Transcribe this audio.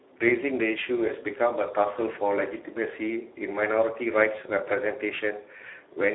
raising the issue has become A tussle for legitimacy in minority rights representation when